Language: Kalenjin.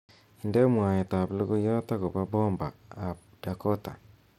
inde mwaet ab logoyot agopo bomba ab dakota